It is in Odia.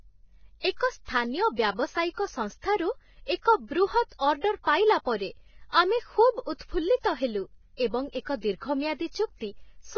ଏକ ସ୍ଥାନୀୟ ବ୍ୟାବସାୟିକ ସଂସ୍ଥାରୁ ଏକ ବୃହତ୍ ଅର୍ଡର ପାଇଲା ପରେ ଆମେ ଖୁବ ଉତ୍‌ଫୁଲ୍ଲିତ ହେଲୁ ଏବଂ ଏକ ଦୀର୍ଘମିଆଦୀ ଚୁକ୍ତି